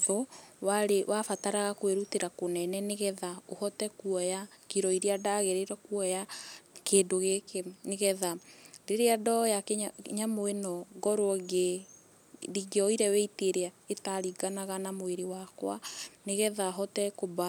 warĩ, wabataraga kwĩrutĩra kũnene nĩgetha ũhote kuoya kiro iria ndagĩrĩirwo kuoya kĩndũ gĩkĩ nĩ getha, rĩrĩa ndoya nyamũ ĩno ngorwo, ndingĩoire weight ĩrĩa ĩtaringanaga na mwĩrĩ wakwa nĩgetha hote kũ